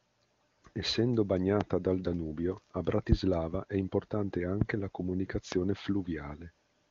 Essendo bagnata dal Danubio, a Bratislava è importante anche la comunicazione fluviale.